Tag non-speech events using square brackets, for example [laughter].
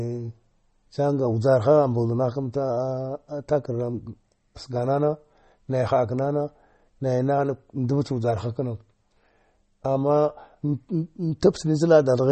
janga wyjarha ambal dv nah kamta [hesitation] a takar ndam sga nana naiha akna nan ai nati na [hesitation] mtab chinch l’a dad